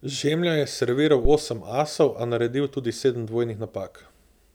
Žemlja je serviral osem asov, a naredil tudi sedem dvojnih napak.